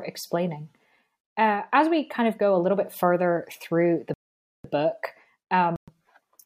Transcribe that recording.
explaining. Uh, as we kind of go a little bit further through the book, um,